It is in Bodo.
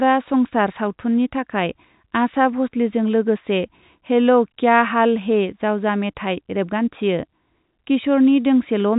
संसार सावथुननि थाखाय आशा भ'सलेजों लोगोसे हैलो क्या हाल है जावजा मेथाइ रेबगान्थियो, किश'रनि दोंसेल'